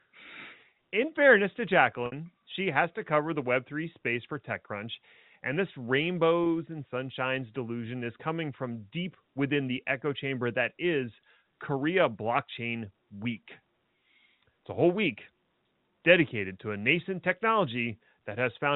In fairness to Jacquelyn, she has to cover the Web3 space for TechCrunch, and this rainbows and sunshines delusion is coming from deep within the echo chamber that is Korea Blockchain Week. It's a whole week dedicated to a nascent technology that has found